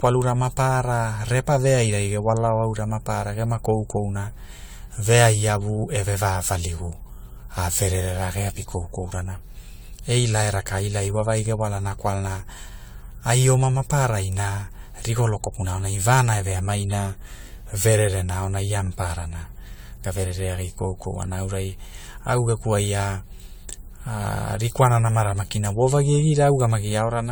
kwalura maparara repa veairai ge walao aura maparara gema koukouna, vea iavu e veva valigu a verere ra ge api koukourana, e ila ge walana kwalana, ai oma maparara na, rigolo kopuna aonai vana e veamaina, vererena aonai ia maparana,. ga verere agi koukouana aurai au geku ai a, rikwana namara makina wovagi egira a ugamagi aorana.